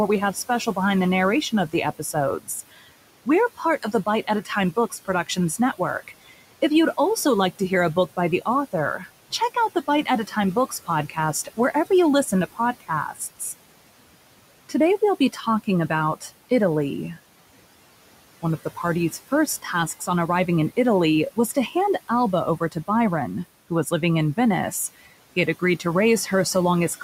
we have special behind the narration of the episodes. We're part of the Bite at a Time Books Productions Network. If you'd also like to hear a book by the author, check out the Bite at a Time Books podcast wherever you listen to podcasts. Today we'll be talking about Italy. One of the party's first tasks on arriving in Italy was to hand Alba over to Byron, who was living in Venice. He had agreed to raise her so long as